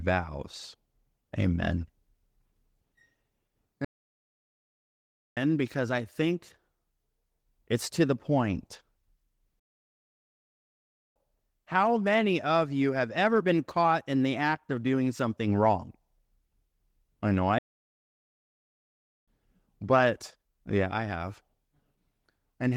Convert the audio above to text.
vows. Amen. again because I think it's to the point. how many of you have ever been caught in the act of doing something wrong. I know I but yeah, I have. And